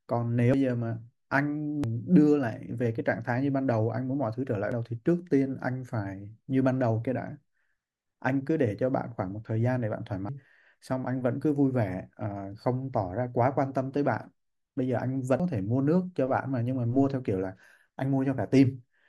còn nếu bây giờ mà anh đưa lại về cái trạng thái như ban đầu anh muốn mọi thứ trở lại đầu thì trước tiên anh phải như ban đầu cái đã anh cứ để cho bạn khoảng một thời gian để bạn thoải mái xong anh vẫn cứ vui vẻ à, không tỏ ra quá quan tâm tới bạn bây giờ anh vẫn có thể mua nước cho bạn mà nhưng mà mua theo kiểu là anh mua cho cả team